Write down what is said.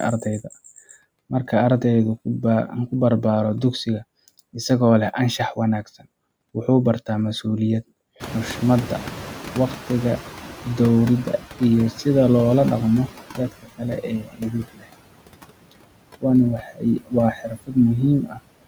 ardayda. Marka ardaygu ku barbaaro dugsiga isagoo leh anshax wanaagsan, wuxuu bartaa masuuliyadda, xushmadda, waqtiga dhowridda iyo sida loola dhaqmo dadka kale si edeb leh. Kuwani waa xirfado muhiim ah